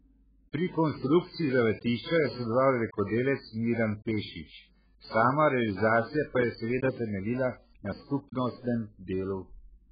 Pri konstrukciji zavetišča je sodeloval rokodelec Miran Pešić, sama realizacija pa je seveda temeljila na skupnostnem delu.